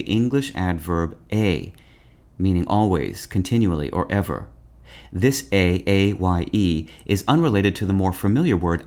English adverb a, meaning always, continually, or ever. This a, a y e, is unrelated to the more familiar word